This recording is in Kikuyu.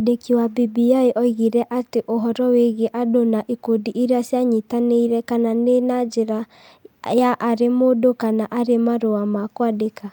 Mwandĩki wa BBI oigire atĩ ũhoro wĩgiĩ andũ na ikundi iria cianyitanĩire kana nĩ na njĩra ya arĩ mũndũ kana arĩ marũa ma kwandĩka